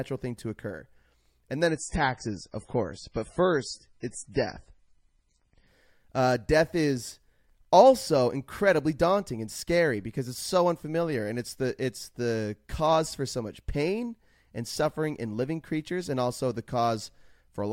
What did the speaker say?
natural thing to occur. And then it's taxes, of course. But first, it's death. Uh, death is also incredibly daunting and scary because it's so unfamiliar and it's the it's the cause for so much pain and suffering in living creatures and also the cause for